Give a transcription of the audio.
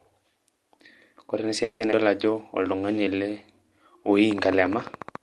Kore na si ena idol ajo oltung'ani ele oii nkalema,